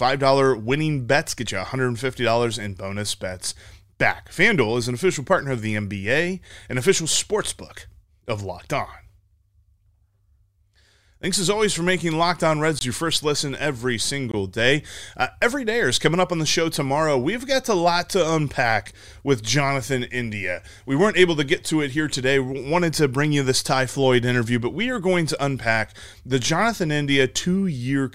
$5 winning bets get you $150 in bonus bets back fanduel is an official partner of the nba an official sports book of locked on Thanks as always for making Locked On Reds your first listen every single day. Uh, every day is coming up on the show tomorrow. We've got a lot to unpack with Jonathan India. We weren't able to get to it here today. We wanted to bring you this Ty Floyd interview, but we are going to unpack the Jonathan India two year